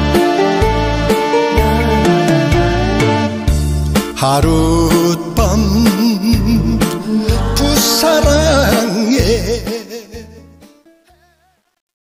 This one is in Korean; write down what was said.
하룻밤 두사랑의